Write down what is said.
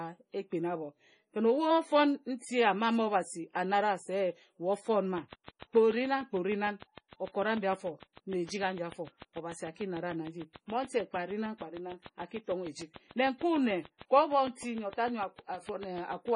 ekpin abho kǝn obhu ofo nti ama Obhasi a nare a se e we ofon mma kpe o ri nan kpe o ri nan okot ann bi afo na ejik aji afo Obhasi a ki nare wa na nji. Mmonche kpe a ri nan kpe a ri nan a ki tonghe wa eji. Nne nkue nne ka obho nti ayo a kue